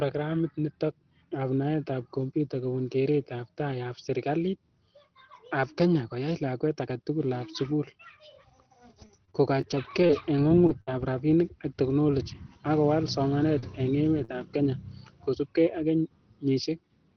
programit nitok ap naeet ap kompyuta kobun keeret ap tai ap serkaliit ap kenya koyai lakwet age tugul ap sugul ko kagochapkei eng' ng'wungut ap raini ap teknoloji, ak kowal somanet eng' emet ap kenya koosupkei ak kenyisiek